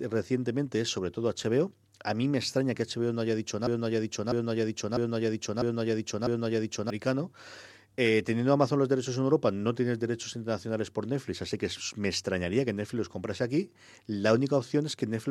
recientemente es sobre todo HBO. A mí me extraña que HBO no haya dicho nada, americano. Eh, teniendo Amazon los derechos en Europa, no tienes derechos internacionales por Netflix, así que me extrañaría que Netflix los comprase aquí. La única opción es que Netflix